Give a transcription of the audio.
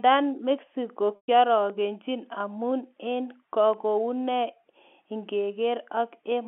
Mexico kiorogenchin amun eng ne akoune ikeker ak